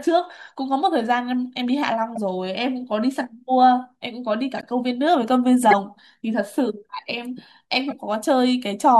trước cũng có một thời gian em, em đi Hạ Long rồi em cũng có đi săn cua em cũng có đi cả công viên nước với công viên rồng thì thật sự là em em cũng có chơi cái